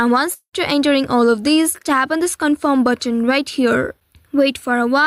once after entering all of these, tap on this confirm button right here. Wait for a while